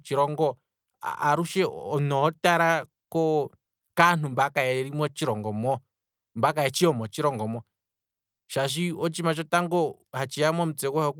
hotshilongo omuntu oho tala kaantu mba kayeli motshilongo moo, mba kayeshi yomo tshilongo mo, shaashi otshiima tshotango hatshiya momutse gohe